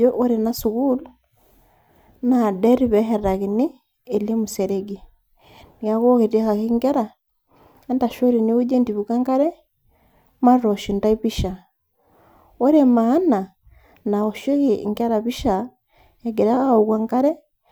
ore ena sukuul, naa det peshetakini, ele museregi. Neeku etiakaki nkera, entasho tenewueji entipiku enkare, matosh intae pisha. Ore maana naosheki inkera pisha, egira aoku enkare,